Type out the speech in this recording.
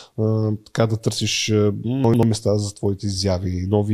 а, така да търсиш нови места за твоите изяви, нови